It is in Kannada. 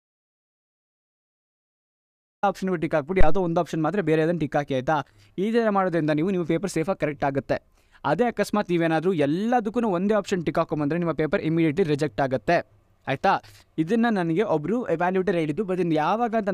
ಆಪ್ಷನ್ಗೂ ಟಿಕ್ ಹಾಕ್ಬಿಟ್ಟು ಯಾವುದೋ ಒಂದು ಆಪ್ಷನ್ ಮಾತ್ರ ಬೇರೆ ಯಾವ್ದನ್ನು ಟಿಕ್ ಹಾಕಿ ಆಯಿತಾ ಈ ಥರ ಮಾಡೋದ್ರಿಂದ ನೀವು ನಿಮ್ಮ ಪೇಪರ್ ಸೇಫಾಗಿ ಕರೆಕ್ಟ್ ಆಗುತ್ತೆ ಅದೇ ಅಕಸ್ಮಾತ್ ನೀವೇನಾದರೂ ಎಲ್ಲದಕ್ಕೂ ಒಂದೇ ಆಪ್ಷನ್ ಟಿಕ್ ಹಾಕೊಂಬಂದರೆ ನಿಮ್ಮ ಪೇಪರ್ ಇಮಿಡಿಯೇಟ್ಲಿ ರಿಜೆಕ್ಟ್ ಆಗುತ್ತೆ ಆಯಿತಾ ಇದನ್ನು ನನಗೆ ಒಬ್ಬರು ಎವ್ಯಾಲ್ಯೂಟರ್ ಹೇಳಿದ್ದು ಬಟ್ ಇನ್ನು ಯಾವಾಗ ಅಂತಂದರೆ